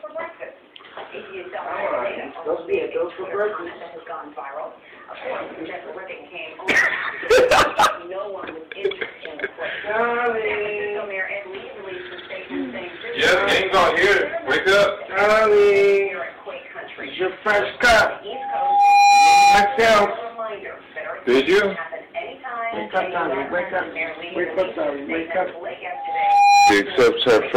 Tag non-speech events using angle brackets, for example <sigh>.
for breakfast. ADSL oh, data also made a Twitter comment that has gone viral. Of course, Jeff Ripping came <laughs> no one was interested in the question. Mayor Ed Lee released a statement saying, Yeah, the gang's here. Wake up. Charlie. your fresh cup. I made it myself. Did you? She accepts her